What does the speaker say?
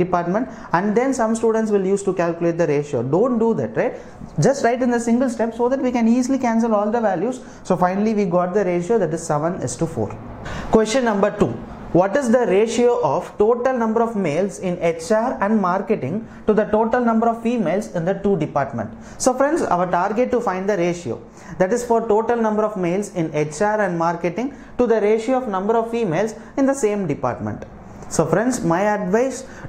department and then some students will use to calculate the ratio don't do that right just write in the single step so that we can easily cancel all the values so finally we got the ratio that is 7 is to 4 question number 2 what is the ratio of total number of males in HR and marketing to the total number of females in the two department? So friends, our target to find the ratio. That is for total number of males in HR and marketing to the ratio of number of females in the same department. So friends, my advice,